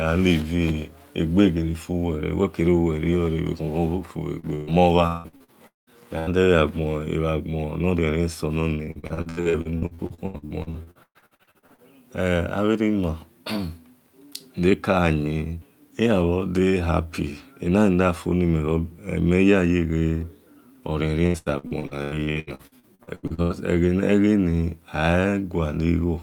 egbefuwere omon bhamhen memhandaghaghon orienien sononi ebherima nekayin iyan-bho de happy eni life ni men yayi ghe orienrien sagbani mayena because egheni aigualigho